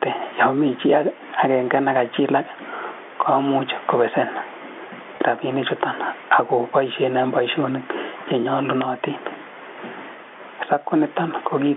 yon mii chii agenge nekajilak komuch kobesen, rabinik chutok ak koboishen en boishonik che nyolunotin SACCO initon ko